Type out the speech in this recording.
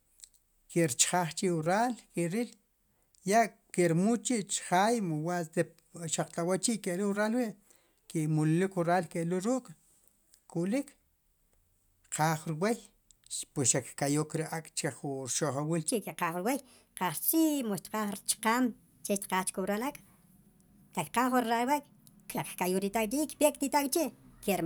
Kerchjaj chi wu ral ke ril ya kermulchi chjaj xaq tlo awachi kelul wu ral wi ki mulilik wu ral kelul ruk' kulil kqaj rwoy pues xaq kayok ri ak' chijwu rxoqjawil kqaj tziy o kqaj rchiam ke kqaj chku ral ak' taq kqaj wu rwoy ak' xaq kk'ayul re titak' kpere tit ak' chi